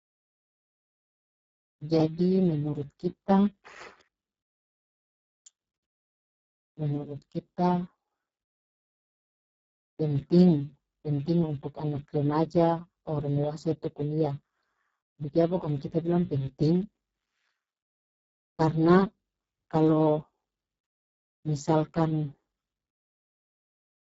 Jadi menurut kita menurut kita penting penting untuk anak remaja orang dewasa itu kuliah bikiapa kong kita bilang penting karena kalo misalkan